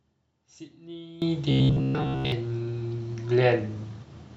Sydney Dinah and Glen